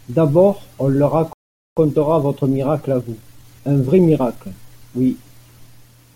D'abord, on leur racontera votre miracle, à vous … Un vrai miracle … oui.